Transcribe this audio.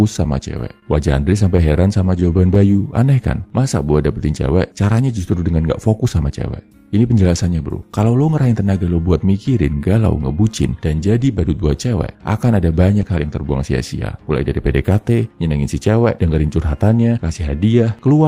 sama cewek. Wajah Andre sampai heran sama jawaban Bayu. Aneh kan? Masa buat dapetin cewek, caranya justru dengan nggak fokus sama cewek. Ini penjelasannya bro, kalau lo ngerahin tenaga lo buat mikirin, galau, ngebucin, dan jadi badut buat cewek, akan ada banyak hal yang terbuang sia-sia. Mulai dari PDKT, nyenengin si cewek, dengerin curhatannya, kasih hadiah, keluar